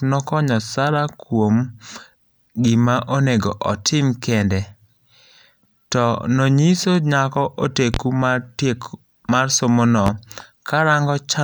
nokonyo Sara kuom gima onego otim kende, to nonyiso nyakaoteku mar somono karango